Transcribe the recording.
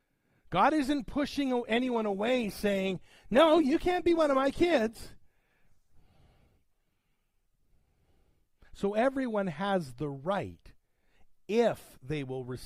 God isn't pushing anyone away saying, No, you can't be one of my kids. So everyone has the right if they will